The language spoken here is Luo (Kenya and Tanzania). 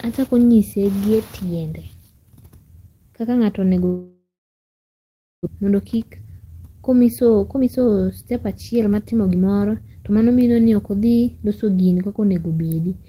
achako nyise gi e tiende kaka ngato onego mondo kik, komiso, komiso step achiel martimo gimoro to mano mino ni ok odhi loso gini kaka onego obedi